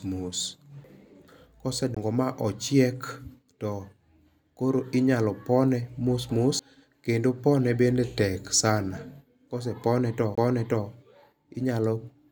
mos. Kosedongo ma ochiek to koro inyalo pone mos mos. Kendo pone bende tek sana. Kosepone to inyalo